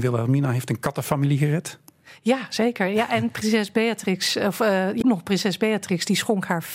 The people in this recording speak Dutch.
Wilhelmina heeft een kattenfamilie gered. Ja, zeker. Ja, en prinses Beatrix, of eh, nog prinses Beatrix, die schonk haar